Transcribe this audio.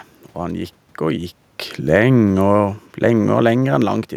Og han gikk og gikk, lenge og lenge og lenger enn langt